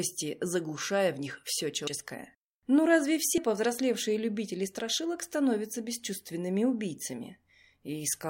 заглушая в них все человеческое. Но разве все повзрослевшие любители страшилок становятся бесчувственными убийцами? И из